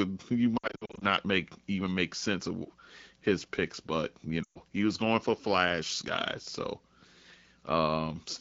would you might as well not make even make sense of his picks, but you know he was going for Flash guys. So um,